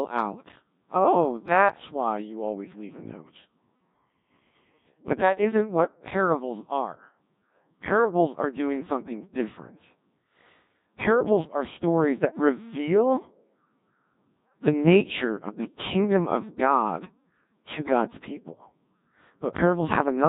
out. Oh, that's why you always leave a note. But that isn't what parables are. Parables are doing something different. Parables are stories that reveal the nature of the kingdom of God to God's people. But parables have another